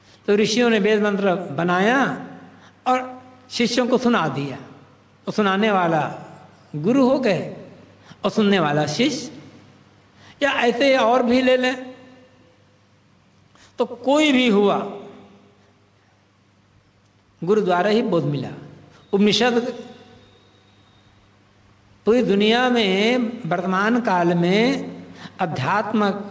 तो ऋषियों ने वेद मंत्र बनाया और शिष्यों को सुना दिया और सुनाने वाला गुरु हो गए और सुनने वाला शिष्य या ऐसे और भी ले लें तो कोई भी हुआ गुरुद्वारा ही बोध मिला उपनिषद पूरी दुनिया में वर्तमान काल में अध्यात्म